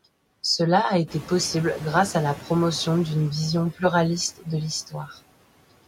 Cela a été possible grâce à la promotion d’une vision pluraliste de l’histoire.